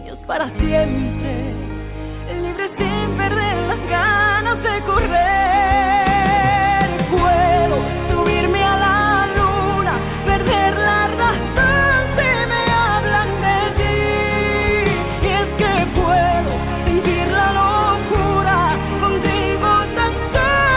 para siempre, libres sin perder las ganas.